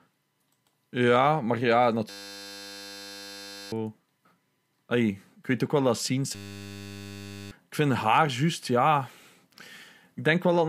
ja, maar ja, natuurlijk, zo. Ay, ik weet ook wel dat scene setting Ik vind haar juist, ja. Ik denk wel dat